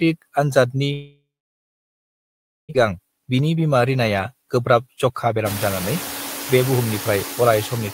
अनजादनि सिगां बिनि बिमा रिनाया गोब्राब जक्षा बेराम जानानै बे बुहुमनिफ्राय अराय समनि